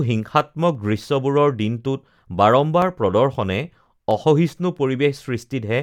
হিংসাত্মক দৃশ্যবোৰৰ দিনটোত বাৰাম্বাৰ প্ৰৰ্দশনে অসহিষ্ণু পৰিৱেশ সৃষ্টিতহে